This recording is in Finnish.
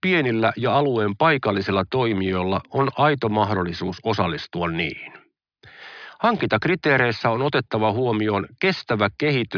pienillä ja alueen paikallisilla toimijoilla on aito mahdollisuus osallistua niihin. Hankintakriteereissä on otettava huomioon kestävä kehitys